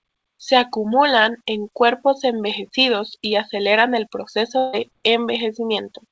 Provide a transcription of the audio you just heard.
Se acumulan en cuerpos envejecidos y aceleran el proceso de envejecimiento.